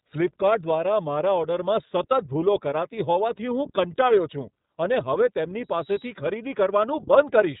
Flipkart દ્વારા મારા ઓર્ડરમાં સતત ભૂલો કરાતી હોવાથી હું કંટાળ્યો છું અને હવે તેમની પાસેથી ખરીદી કરવાનું બંધ કરીશ.